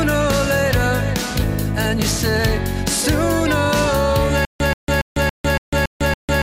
or later And you say sooner or